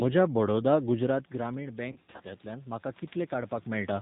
म्हज्या बडौदा गुजरात ग्रामीण बँक खात्यांतल्यान म्हाका कितले काडपाक मेळटा?